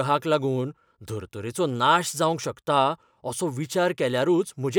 लागून धर्तरेचो नाश जावंक शकता, असो विचार केल्यारूच म्हजे